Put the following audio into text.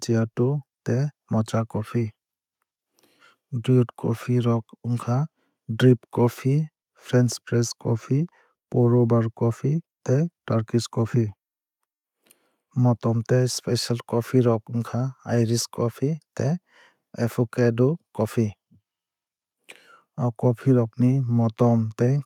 macchiato tei mocha coffee. Brewed Coffee rok wngkha drip coffee french press coffee pour over coffee tei turkish coffee. Motom tei special coffee rok wngkha irish coffee tei affogato coffee. O coffee rok ni motom tei